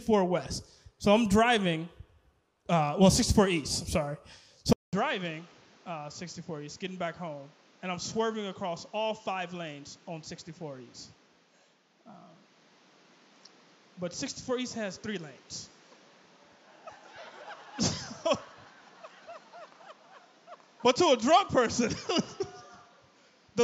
West. So I'm driving, uh, well, 64 East, I'm sorry. So I'm driving uh, 64 East, getting back home, and I'm swerving across all five lanes on 64 East. Uh, but 64 East has three lanes. But to a drunk person, the